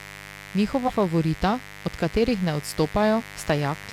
Njihova favorita, od katerih ne odstopajo, sta Jaklič